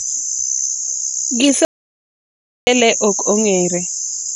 Gi makele ok ong'ere